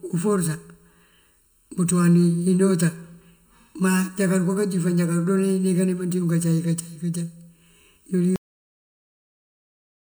uforësa bunţúwa ţí inota má njá karuka jíifa jankandoli ineekan imënţ yun kanceŋ kancëŋ kancëŋ. Iyël